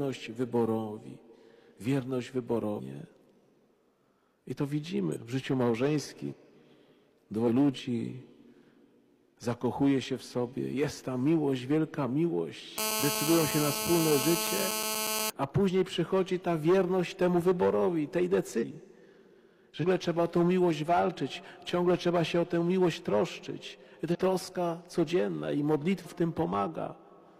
wyborowi. Wierność wyborowi, nie? I to widzimy w życiu małżeńskim. Dwoje ludzi zakochuje się w sobie, jest ta miłość, wielka miłość, decydują się na wspólne życie, a później przychodzi ta wierność temu wyborowi, tej decyzji że ciągle trzeba o tę miłość walczyć, ciągle trzeba się o tę miłość troszczyć. I to troska codzienna i modlitwa w tym pomaga.